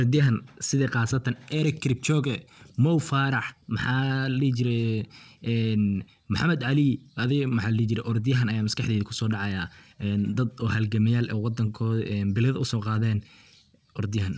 Orodyahan sidii qasatan eric kipchoge, mo Farah maxa ladhihi jire mohamed Ali adi maxa ladhihi jire orodyahan aya maskaxdeyda kuso dhacaya ,dad oo halgamayal eh oo wadankooda bilada uso qaaden. orod yahan